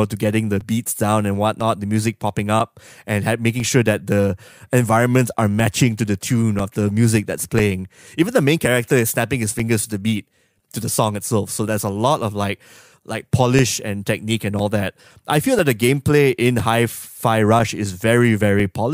to getting the beats down and whatnot, the music popping up, and making sure that the environments are matching to the tune of the music that's playing. Even the main character is snapping his fingers to the beat, to the song itself. So there's a lot of like like polish and technique and all that. I feel that the gameplay in Hi Fi Rush is very, very